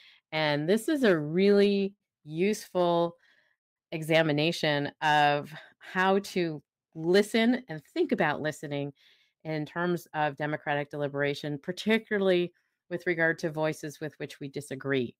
and this is a really useful examination of how to listen and think about listening in terms of democratic deliberation, particularly with regard to voices with which we disagree.